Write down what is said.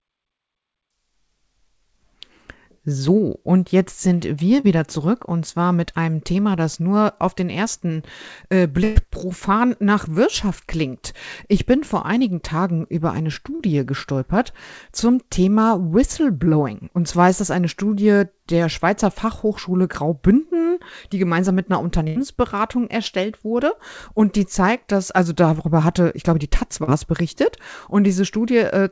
So, und jetzt sind wir wieder zurück und zwar mit einem Thema, das nur auf den ersten äh, Blick profan nach Wirtschaft klingt. Ich bin vor einigen Tagen über eine Studie gestolpert zum Thema Whistleblowing. Und zwar ist das eine Studie der Schweizer Fachhochschule Graubünden, die gemeinsam mit einer Unternehmensberatung erstellt wurde. Und die zeigt, dass, also darüber hatte, ich glaube, die Taz war es berichtet. Und diese Studie äh,